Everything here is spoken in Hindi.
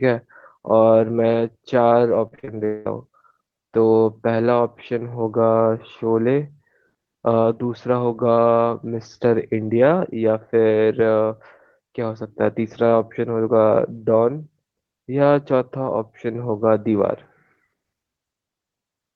है और मैं चार ऑप्शन हूँ तो पहला ऑप्शन होगा शोले अ, दूसरा होगा मिस्टर इंडिया या फिर अ, क्या हो सकता है तीसरा ऑप्शन होगा डॉन या चौथा ऑप्शन होगा दीवार